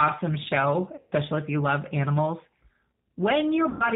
awesome show, especially if you love animals, when your body